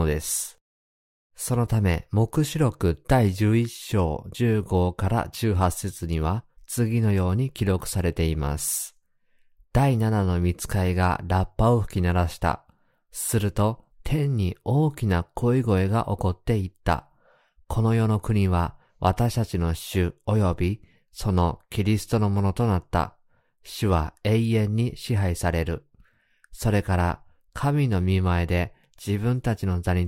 です。そのため、目視録第11章15から18節には、次のように記録されています。第7の見つかいがラッパを吹き鳴らした。すると、天に大きな恋声が起こっていった。この世の国は、私たちの主及び、そのキリストのものとなった。主は永遠に支配される。それから、神の見前で自分たちの座に